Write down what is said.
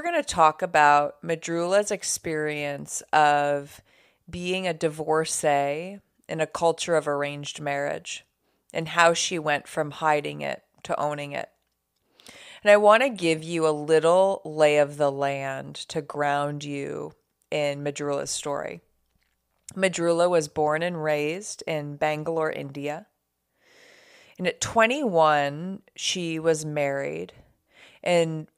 going to talk about Mridhula's experience of being a divorcee in a culture of arranged marriage and how she went from hiding it to owning it. And I want to give you a little lay of the land to ground you in Mridhula's story. Mridhula was born and raised in Bangalore, India. And at 21, she was married and